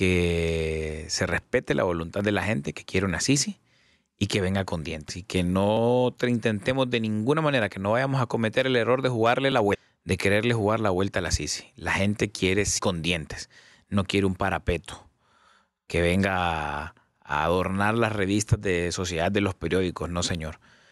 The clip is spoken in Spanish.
que se respete la voluntad de la gente que quiere una Sisi y que venga con dientes y que no intentemos de ninguna manera, que no vayamos a cometer el error de jugarle la vuelta, de quererle jugar la vuelta a la Sisi. La gente quiere Sisi con dientes, no quiere un parapeto que venga a adornar las revistas de sociedad de los periódicos, no señor.